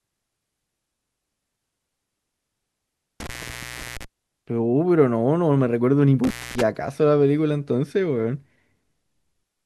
pero, uh, pero no, no me recuerdo ni por acaso la película entonces, weón.